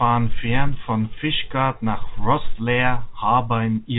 fahren Fähren von Fishguard nach Rosslare Harbour in